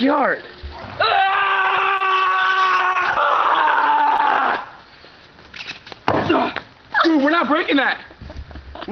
backyard? Dude, we're not breaking that.